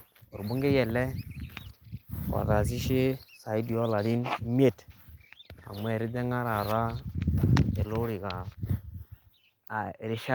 Orbungei ele otaasishe zaidi oo larin imiet amu etijing'a taata ele orika erishata